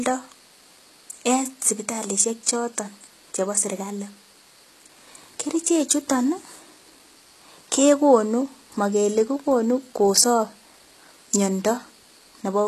en sipitalisiek choton chebo Serikali, kerichechuton ii, kekonu makele kikonu kosop miondo